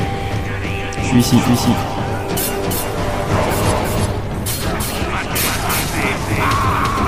Je suis ici.